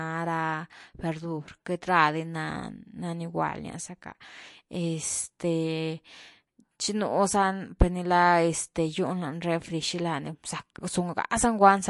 nara verdur, queity ra di na nani gual nia zacka, este chi nú sa ni per nicla giu ni lañ refri zack, sun gaza ni guand